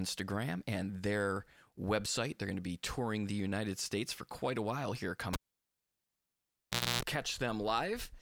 Instagram and their website. They're going to be touring the United States for quite a while here coming catch them live.